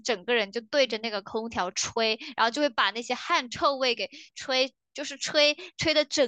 整个人就对着那个空调吹，然后就会把那些汗臭味给吹，就是吹吹的整